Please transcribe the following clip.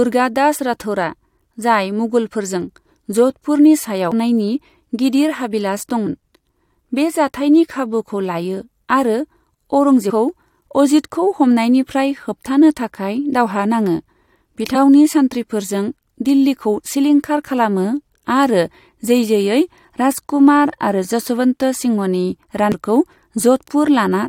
दुर्गादास राठौरआ, जाय मुगलफोरजों ज'धपुरनि सायाव देरहासारनायनि गिदिर हाबिलास दंमोन, बे जाथायनि खाबुखौ लायो आरो औरंजेबखौ अजीतखौ हमनायनिफ्राय होबथानो थाखाय दावहा नाङो, बिथाङा गावनि सान्थ्रिफोरजों दिल्लीखौ सिलिंखार खालामो आरो जैजैयै राजकुमार आरो जशवन्त सिंहनि रान्दिफोरखौ ज'धपुर लाना